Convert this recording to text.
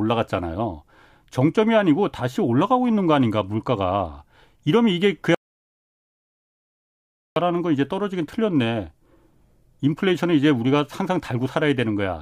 올라갔잖아요. 정점이 아니고 다시 올라가고 있는 거 아닌가 물가가 이러면 이게 그야말로 물가라는 건 이제 떨어지긴 틀렸네. 인플레이션은 이제 우리가 항상 달고 살아야 되는 거야.